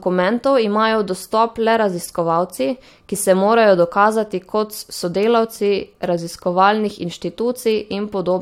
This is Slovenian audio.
dokumentov imajo dostop le raziskovalci, ki se morajo dokazati kot sodelavci raziskovalnih inštitucij in podobnih